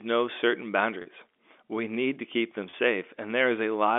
know certain boundaries. We need to keep them safe, and there is a lot